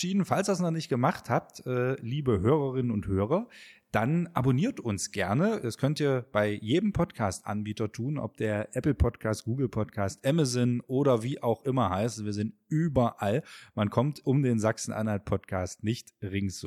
Falls ihr es noch nicht gemacht habt, äh, liebe Hörerinnen und Hörer, dann abonniert uns gerne. Das könnt ihr bei jedem Podcast-Anbieter tun, ob der Apple Podcast, Google Podcast, Amazon oder wie auch immer heißt. Wir sind überall. Man kommt um den Sachsen-Anhalt-Podcast nicht ringsrum.